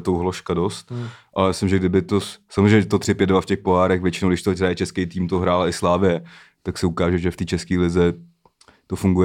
hložka dost, hmm. ale myslím, že kdyby to, samozřejmě to 3-5-2 v těch pohárech, většinou když to hraje český tým, to hrál i Slávě, tak se ukáže, že v té české lize to funguje